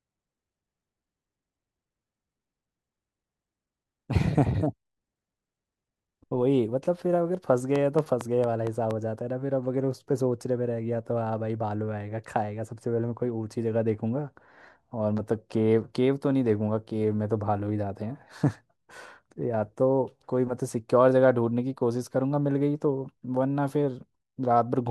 वही मतलब फिर अगर फंस गए हैं तो फंस गए वाला हिसाब हो जाता है ना फिर अब अगर उस पे सोचने में रह गया तो हाँ भाई भालू आएगा खाएगा सबसे पहले मैं कोई ऊंची जगह देखूंगा और मतलब केव केव तो नहीं देखूंगा केव में तो भालू ही जाते हैं तो या तो कोई मतलब सिक्योर जगह ढूंढने की कोशिश करूंगा मिल गई तो वरना फिर रात भर